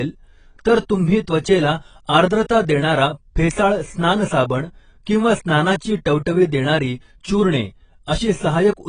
तर तुम्ही त्वचेला आर्द्रता देणारा फेसाळ स्नानसाबण किंवा स्नानाची टवटवी देणारी चूर्णे अशी सहायक